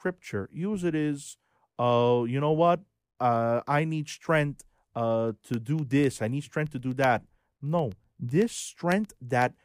scripture use it as, uh, you know what? Uh, I need strength uh, to do this. I need strength to do that. No, this strength that